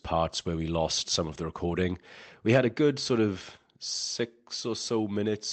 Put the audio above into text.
parts where we lost some of the recording. We had a good sort of six or so minutes